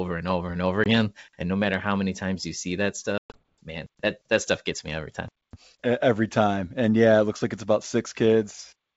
over and over and over again. And no matter how many times you see that stuff, man, that, that stuff gets me every time. Every time. And yeah, it looks like it's about six kids.